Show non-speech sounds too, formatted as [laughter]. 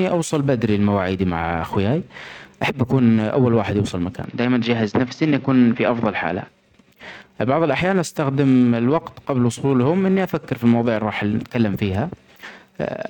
اوصل بدري المواعيدي مع أخواي .أحب أكون أول واحد يوصل المكان. دايما جهز نفسي أني أكون في أفضل حالة. بعض الأحيان أستخدم [hesitation] الوقت قبل وصولهم إني أفكر في المواضيع اللي راح أتكلم فيها. [hesitation]